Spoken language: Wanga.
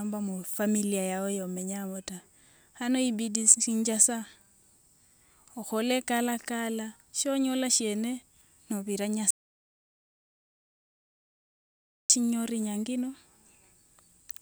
nomba mufamiliya yao yomenyamo ta, ano ibidistinjasia okhole kalakala shionyola shiene nobira nyasaye shinyore nyangaino